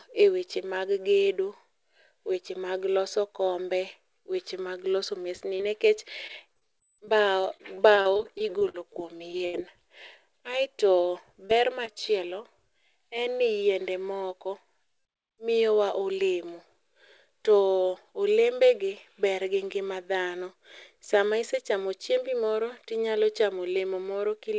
e weche mag gedo, weche mag loso kombe, weche mag loso mesni. Nekech bao, bau igolo kuom yien. Aeto ber machielo en ni yiende moko miyowa olemo, to olembe gi ber gi ngima dhano. Sama isechamo chiembi moro tinyalo chamo olemo moro